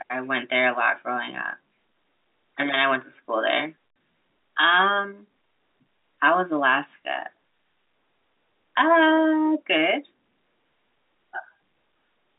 I went there a lot growing up. And then I went to school there. Um, how was Alaska? Uh, good.